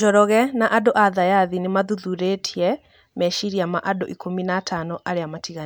Njoroge na andũ a thayathi nĩmathuthurĩtie meciria ma andũ ikũmi na atano arĩa